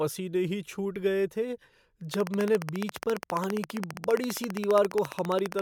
पसीने ही छूट गए थे जब मैंने बीच पर पानी की बड़ी सी दीवार को हमारे